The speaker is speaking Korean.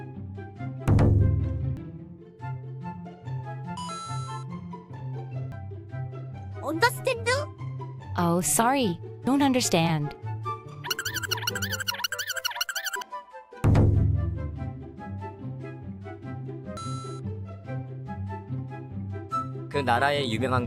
u n d e r Oh, sorry. don't understand. 그 나라에 유명한